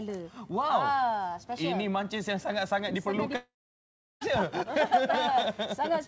menyala. Wow. Ah, special. Ini mancis yang sangat-sangat diperlukan, Malaysia. Ah, sangat